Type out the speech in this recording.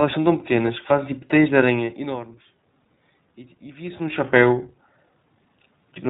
elas são tão pequenas que fazem tipo teias de aranha enormes. E, e vi-se no chapéu, tipo